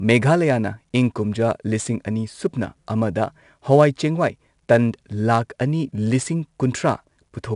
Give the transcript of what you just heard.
ꯃꯦꯘꯥꯂꯌꯥꯅ ꯏꯪ ꯀꯨꯝꯖꯥ ꯂꯤꯁꯤꯡ ꯑꯅꯤ ꯁꯨꯞꯅ ꯑꯃꯗ ꯍꯋꯥꯏ ꯆꯦꯡꯋꯥꯏ ꯇꯟ ꯂꯥꯈ ꯑꯅꯤ ꯂꯤꯁꯤꯡ ꯀꯨꯟꯊ꯭ꯔꯥ ꯄꯨꯊꯣꯛꯈꯤ꯫